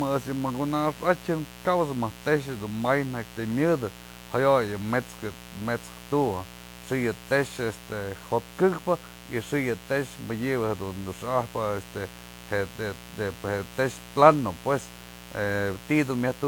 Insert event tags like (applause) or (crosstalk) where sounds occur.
ejt's yë mëkuna'ax atyën kap ejt's dun tëx may nantëmyëdë jayo'yë met'skë, met's tu'u xi'i yë tëx jo'ot ke´ekpë y xi'i yë tëx madyëbë jedun xa'abjë este (unintelligible) je tëx plano pues, he ti'i dun myaj